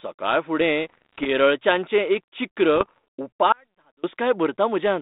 सकाळफुडें केरळ च्याचें एक चिक्र उपाट धादोसकाय भरता म्हज्यांत.